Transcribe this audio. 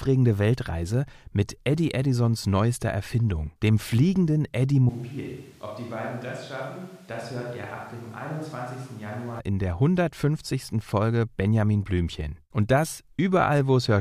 aufregende Weltreise mit Eddie Edisons neuester Erfindung, dem fliegenden Eddie Mobil. Ob die beiden das schaffen, das hört ihr ab dem 21. Januar in der 150. Folge Benjamin Blümchen. Und das überall, wo es